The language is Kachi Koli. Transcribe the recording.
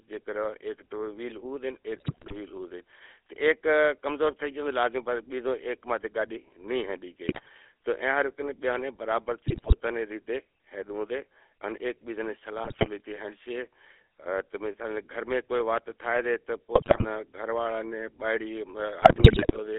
وہیل او سے تو بیزو او سے اگر ایک کمزور تھئی گیو تو گاڈی نئیں ہلی شگے تو ایئا ہاروں بیاں نوں برابر تھی پوتاں نیں ریتے ہلنوو سے۔ ہیکے بیزے نی صلاح سولی تے ہلشے اے بیزو بھی ایوا پرابلم تھئسیں کہ خودکشیوں کری راشیں جاں